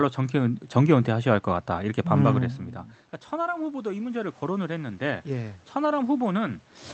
정계, 정계 은퇴하셔야 할 것 같다. 이렇게 반박을 음. 했습니다. 그러니까 천하람 후보도 이 문제를 거론을 했는데 예. 천하람 후보는